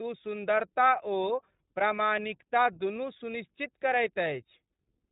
सुन्दरता ओ प्रामाणिकता दुनू सुनिश्चित करैत अछि।